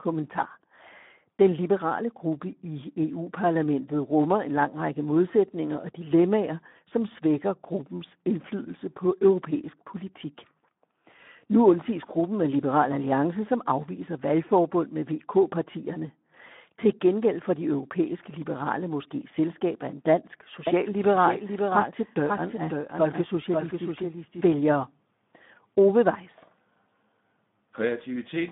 kommentar. Den liberale gruppe i EU-parlamentet rummer en lang række modsætninger og dilemmaer, som svækker gruppens indflydelse på europæisk politik. Nu undsiges gruppen af Liberal Alliance, som afviser valgforbund med VK-partierne. Til gengæld for de europæiske liberale måske selskab af en dansk socialliberal bragt til døren af folkesocialistiske vælgere. Ove Weiss. Kreativiteten